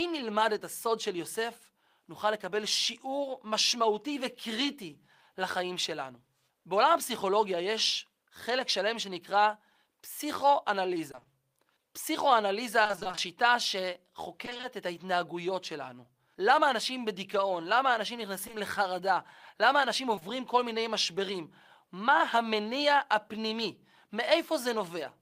אם נלמד את הסוד של יוסף, נוכל לקבל שיעור משמעותי וקריטי לחיים שלנו. בעולם הפסיכולוגיה יש חלק שלם שנקרא פסיכואנליזה. פסיכואנליזה זו השיטה שחוקרת את ההתנהגויות שלנו. למה אנשים בדיכאון? למה אנשים נכנסים לחרדה? למה אנשים עוברים כל מיני משברים? מה המניע הפנימי? מאיפה זה נובע?